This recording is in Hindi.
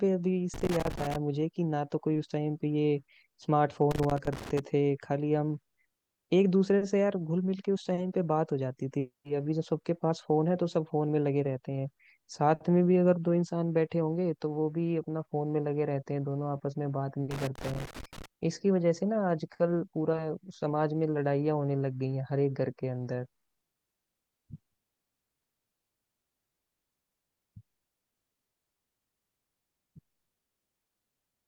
पे अभी इससे याद आया मुझे कि ना तो कोई उस टाइम पे ये स्मार्टफोन हुआ करते थे खाली हम एक दूसरे से यार घुल मिल के उस टाइम पे बात हो जाती थी अभी जब सबके पास फोन है तो सब फोन में लगे रहते हैं साथ में भी अगर दो इंसान बैठे होंगे तो वो भी अपना फोन में लगे रहते हैं दोनों आपस में बात नहीं करते हैं इसकी वजह से ना आजकल पूरा समाज में लड़ाइयाँ होने लग गई हैं हर एक घर के अंदर